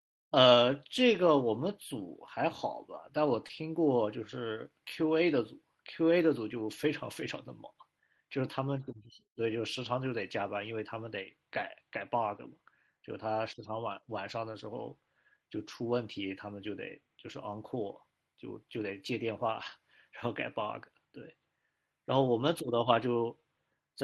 呃，这个我们组还好吧，但我听过就是 QA 的组，QA 的组就非常非常的忙，就是他们就对，就时常就得加班，因为他们得改改 bug 嘛，就他时常晚晚上的时候就出问题，他们就得就是 on call，就就得接电话，然后改 bug，对。然后我们组的话就